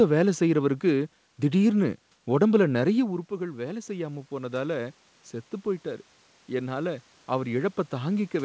வேலை செய்யறவருக்கு திடீர்ன்னு உடம்புல நறைய உறுப்புகள் வேல செய்யாம போனதால செத்துப் போயிட்டாரு, என்னால அவர் இழப்ப தாங்கிக்கவே